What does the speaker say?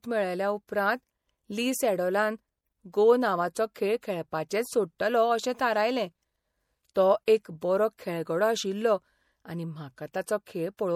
मेळयल्या उपरांत ली सॅडॉलान "गो" नांवाचो खेळ खेळपाचेंच सोडटलों अशें थारायलें. तो एक बरो खेळगडो आशिल्लो आनी म्हाका ताचो खेळ पळोवप